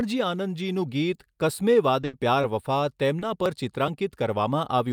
આનંદજીનું ગીત 'કસ્મે વાદે પ્યાર વફા' તેમના પર ચિત્રાંકિત કરવામાં આવ્યું